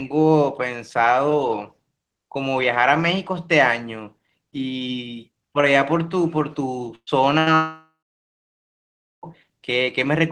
tengo pensado como viajar a México este año y por allá por tu, por tu zona, ¿qué, qué me